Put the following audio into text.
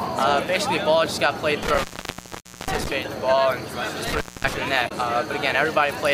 Uh, basically, the ball just got played through anticipated the ball and just the net. Uh, but again, everybody played